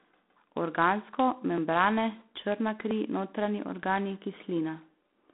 Organsko, membrane, črna kri, notranji organi, kislina ...